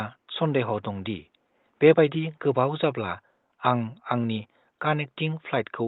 सन्देह' दं दि बेबायदि गोबाव जाब्ला आं आंनि कानेक्टिं फ्लाइटखौ